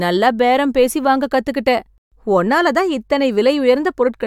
நல்லா பேரம் பேசி வாங்க கத்துக்கிட்டே... உன்னாலதான் இத்தன விலையுயர்ந்த பொருட்களை,